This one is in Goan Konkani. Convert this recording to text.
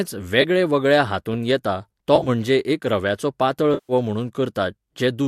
वेगळेवेगळ्या हातूंत येता, तो म्हणजे एक रव्याचो पातळ रवो म्हुणून करतात, जें दूद